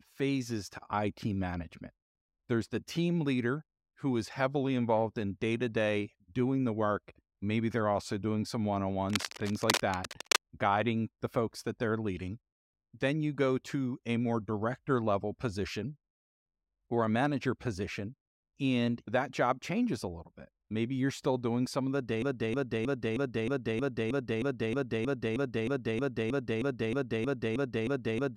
phases to IT management. There's the team leader who is heavily involved in day to day doing the work. Maybe they're also doing some one on ones, things like that, guiding the folks that they're leading. Then you go to a more director level position or a manager position, and that job changes a little bit. Maybe you're still doing some of the day